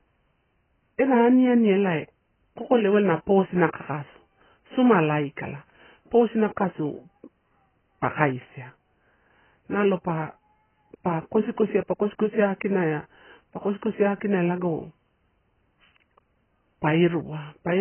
ena aniani e elai kokoleu ela na posina kakasu, sumala aikala posina kakasu pa kaisia. Nalo pa pa kosiakosia akinaia lago pa irua,